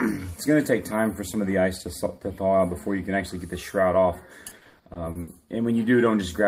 it's going to take time for some of the ice to, to, thaw out before you can actually get the shroud off. Um, and when you do, don't just grab